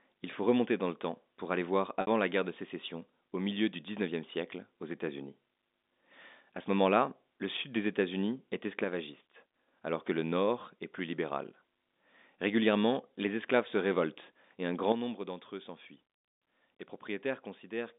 il faut remonter dans le temps pour aller voir avant la guerre de sécession, au milieu du 19e siècle, aux États-Unis. À ce moment-là, le sud des États-Unis est esclavagiste, alors que le nord est plus libéral. Régulièrement, les esclaves se révoltent et un grand nombre d'entre eux s'enfuient. Les propriétaires considèrent